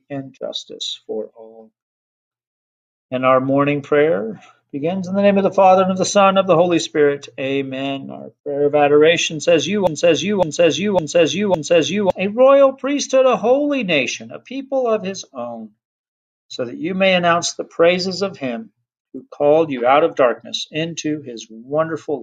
and justice for all. And our morning prayer begins in the name of the Father, and of the Son, and of the Holy Spirit. Amen. Our prayer of adoration says, You a royal priesthood, a holy nation, a people of his own, so that you may announce the praises of him who called you out of darkness into his wonderful